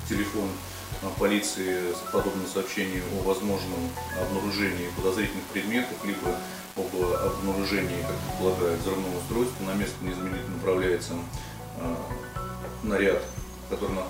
телефон а, полиции подобное сообщение о возможном обнаружении подозрительных предметов, либо об обнаружении, как предполагают, взрывного устройства, на место незамедлительно направляется а, наряд, который